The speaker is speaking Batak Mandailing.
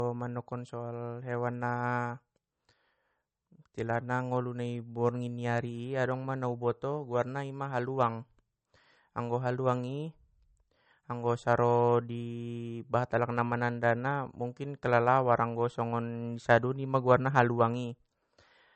mandokon soal hewan na istilahna ngolu ni borngin ni ari i adong ma na u boto guarna ima haluang, anggo haluang i anggo saro di bahat alak na manandana mungkin kelelawar, mungkin anggo i sadun guarna haluang i,